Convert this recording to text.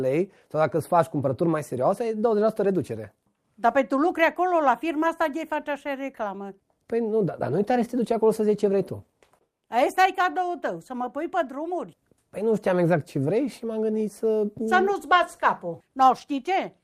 lei sau dacă îți faci cumpărături mai serioase, ai 20% reducere. Dar pe păi tu lucri acolo la firma asta de face așa reclamă. Păi nu, da, dar, da, nu-i tare să te duci acolo să zici ce vrei tu. Asta e cadou tău, să mă pui pe drumuri. Păi nu știam exact ce vrei și m-am gândit să... Să nu-ți bați capul. Nu, no, știi ce?